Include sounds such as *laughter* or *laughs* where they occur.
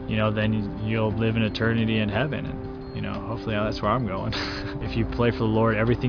you know, then you'll live in eternity in heaven. And you know, hopefully that's where I'm going. *laughs* if you play for the Lord, everything